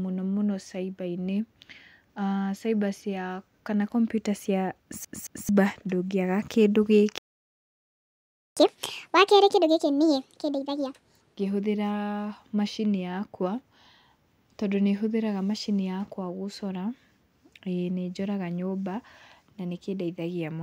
mũno mũno caiba-inĩ, aah caiba cia kana kompiuta cia caiba ndũngĩaga kĩndũ gĩkĩ. Wa kerĩ, kĩndũ gĩkĩ niĩ nĩkĩndeithagia ngĩhũthĩra macini yakwa, tondũ nĩhũthĩraga macini yakwa gũcora, ĩĩ nĩnjoraga nyũmba, na nĩkĩndeithagia